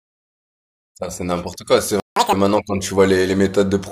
Ça, c'est n'importe quoi. C'est vrai que maintenant quand tu vois les les méthodes de